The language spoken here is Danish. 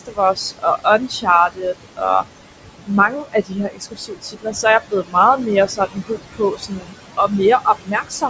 of Us og Uncharted og mange af de her eksklusive titler, så er jeg blevet meget mere sådan hook på sådan, og mere opmærksom,